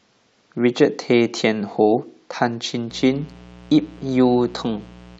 Richard Tay Tian Hoe Tan Chin Chin Ip Yiu Tung